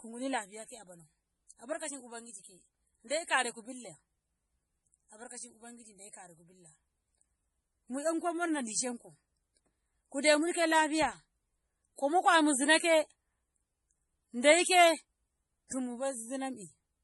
mukguni lafiyake a bono albakashi ubangiji ke'e dai kareku bille albarkashi ubangiji me'e gareku bille mu 'yanko murda dishenku ku demuni ke lafiya komoko amu zinake daike